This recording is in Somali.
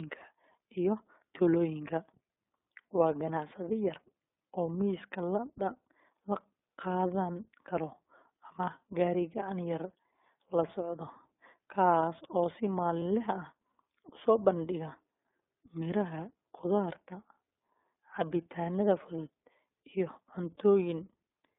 iyo tuulooyinka, waa ganacsade yar oo miiska la qaadan karo ama gaari-gacan yar la socda, kaas oo si maalinle ah u soo bandhiga miraha, khudaarta, cabitaannada fudud, iyo cuntooyinka